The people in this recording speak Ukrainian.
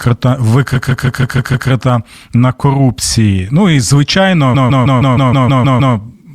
викрита викрита на корупції. Ну і звичайно,